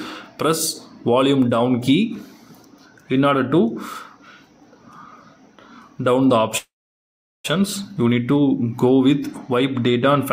press volume down key in order to down the options you need to go with wipe data and